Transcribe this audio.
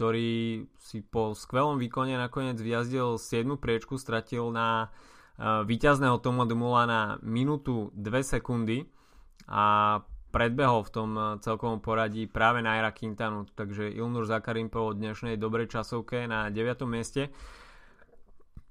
ktorý si po skvelom výkone nakoniec vyjazdil 7. priečku, stratil na e, víťazného Toma Dumula na minútu 2 sekundy a predbehol v tom e, celkovom poradí práve Naira Quintanu, takže Ilnur Zakarin po dnešnej dobrej časovke na 9. mieste.